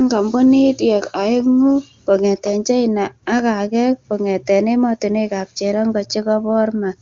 kampunidiek aengu kongete China ak ake kongete ematunwek ab cherongo chekobor maket.